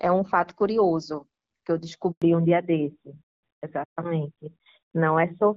É um fato curioso que eu descobri um dia desse. Exatamente. Não é